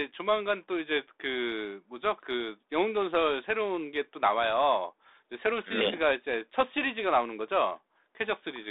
조만간 또 이제 그 뭐죠 그 영웅전설 새로운 게 또 나와요. 새로운 네. 시리즈가 네. 이제 첫 시리즈가 나오는 거죠. 쾌적 시리즈가.